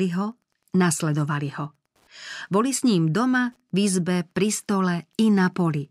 ho, nasledovali ho. Boli s ním doma, v izbe, pri stole i na poli.